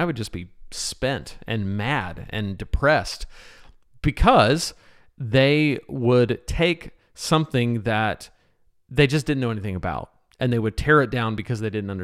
I would just be spent and mad and depressed because they would take something that they just didn't know anything about and they would tear it down because they didn't